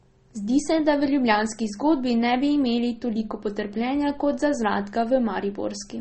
Zdi se, da v ljubljanski zgodbi ne bi imeli toliko potrpljenja kot za Zlatka v mariborski?